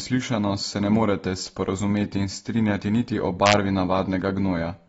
slišano se ne morete sporazumeti in strinjati niti o barvi navadnega gnoja!